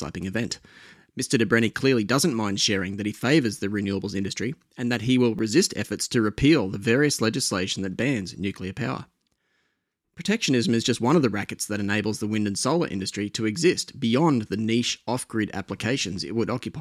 event. Mr. de Brenni clearly doesn't mind sharing that he favours the renewables industry and that he will resist efforts to repeal the various legislation that bans nuclear power. Protectionism is just one of the rackets that enables the wind and solar industry to exist beyond the niche off grid applications it would occupy